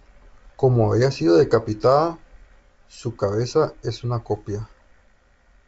Como había sido decapitada, su cabeza es una copia.